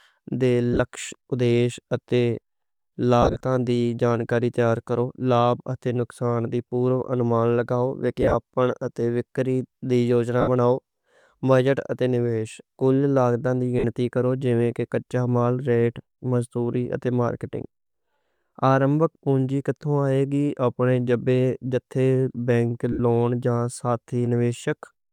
دے لکھ ادیش اتے لاگتاں دی جانکاری جمع کرو۔ لابھ اتے نقصان دا پورو انومان لگاو، وگیہاپن اتے وکری دی یوجنا بناو۔ کاروبار لئی بجٹ تے لیگل کم لئی کل لاگتاں دی گنتی کرو، جیویں کچا مال، ریٹ، مزدوری۔ آرنبک پونجی کتھوں آئے گی — اپنے جیب توں، بنک، لون، جاں ساتھی — نیشنل